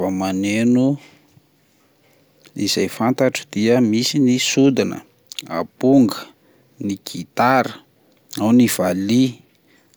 zavamaneno izay fantatro dia misy ny sodina, aponga, ny gitara, ao ny valiha